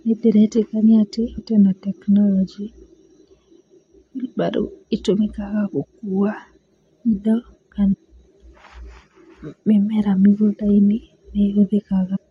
Nĩndĩretĩkania atĩ ciumanĩte na tekinoronjĩ. Wheelbarrow ĩtũmĩkaga gũkua indo kana mĩmera mũgũnda-inĩ, nĩĩhũthĩkaga